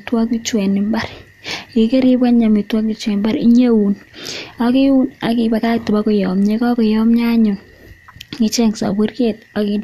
amitwagik chutok eng imbar iuun ak ibakatee atatye